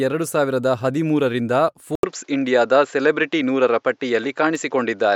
ಎರಡು ಸಾವಿರದ ಹದಿಮೂರರಿಂದ ಫೋರ್ಬ್ಸ್ ಇಂಡಿಯಾದ ಸೆಲೆಬ್ರಿಟಿ ನೂರರ ಪಟ್ಟಿಯಲ್ಲಿ ಕಾಣಿಸಿಕೊಂಡಿದ್ದಾರೆ.